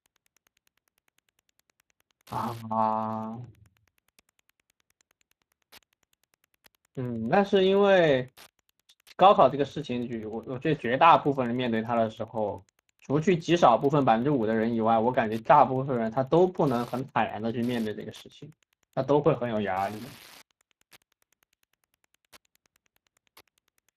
啊。嗯，那是因为高考这个事情，就我我觉得绝大部分人面对它的时候，除去极少部分百分之五的人以外，我感觉大部分人他都不能很坦然的去面对这个事情，他都会很有压力。